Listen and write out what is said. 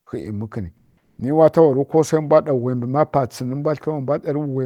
mǝ tawari swari mbwa ɗa wuyi mbǝ swa ɓǝ ngga tsǝnǝ